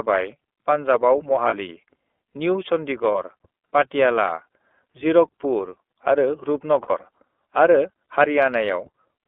जाबाय पान्जाबाव महाली, निउ चन्डीगढ़, पाटियाला, जीरकपुर आरो रूपनगर आरो हारियाणायाव